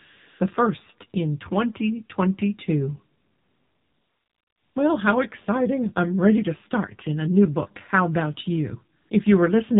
the first in 2022. Well, how exciting! I'm ready to start in a new book. How about you? If you were listening